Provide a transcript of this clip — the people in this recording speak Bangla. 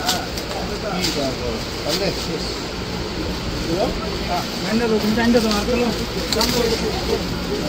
মেনো তোমাদের জানতে